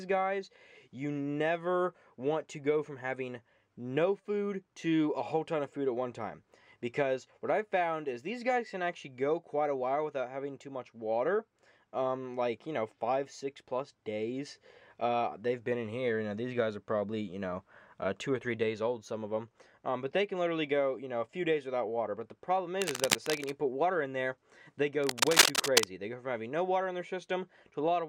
guys, you never want to go from having no food to a whole ton of food at one time. Because what I've found is these guys can actually go quite a while without having too much water um, like you know five six plus days uh, they've been in here you know these guys are probably you know uh, two or three days old some of them um, but they can literally go you know a few days without water but the problem is is that the second you put water in there they go way too crazy they go from having no water in their system to a lot of